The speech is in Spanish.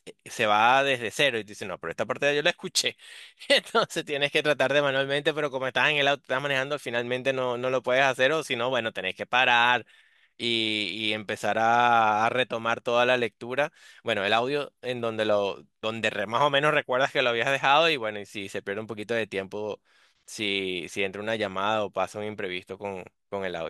se va desde cero y te dicen, no, pero esta parte yo la escuché. Entonces tienes que tratar de manualmente, pero como estás en el auto, estás manejando, finalmente no, no lo puedes hacer o si no, bueno, tenés que parar y, y empezar a, a retomar toda la lectura. Bueno, el audio en donde lo, donde re- más o menos recuerdas que lo habías dejado y bueno, y si se pierde un poquito de tiempo, si, si entra una llamada o pasa un imprevisto con, con el audio.